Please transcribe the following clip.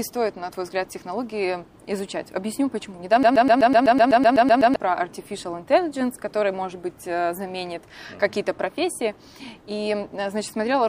стоит, на твой взгляд, технологии изучать? Объясню почему. Недавно про artificial intelligence, который, может быть, э, заменит какие-то профессии. И, значит, смотрела